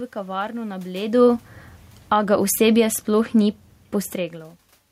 v kavarno na Bledu, a ga osebje sploh ni postreglo!